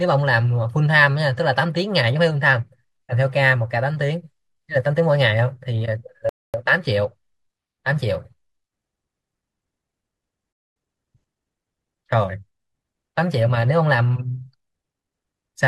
nếu mà ông làm mà full time nha tức là 8 tiếng ngày chứ không phải full time làm theo ca một ca 8 tiếng tức là 8 tiếng mỗi ngày không thì ờ, được 8 triệu tám triệu rồi 8 triệu mà nếu ông làm